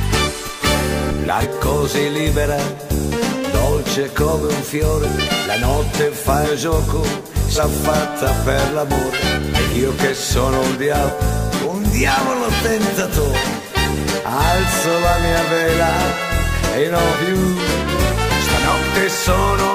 così libera, dolce come un fiore. La notte fa mio gioco, sembra fatta per l'amore. E io che sono un diavolo, un diavolo tentatore. Alzo la mia vela e non più. Stanotte sono